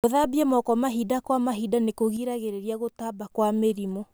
gũthambia moko mahinda kwa mahinda nĩkũgiragĩrĩria gũtamba kwa mĩrimũ